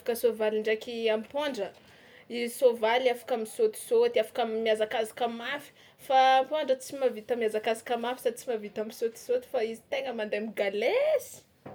soavaly ndraiky ampôndra: i soavaly afaka misôtisôty afaka mihazakazaka mafy fa ampoandra tsy mahavita mihazakazaka sady tsy mahavita misôtisôty fa izy tegna mandeha migalesy.